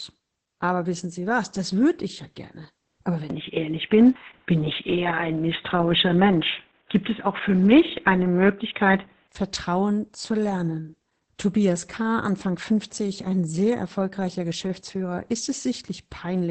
Aber wissen Sie was, das würde ich ja gerne. Aber wenn ich ehrlich bin, bin ich eher ein misstrauischer Mensch. Gibt es auch für mich eine Möglichkeit, Vertrauen zu lernen? Tobias K., Anfang 50, ein sehr erfolgreicher Geschäftsführer, ist es sichtlich peinlich,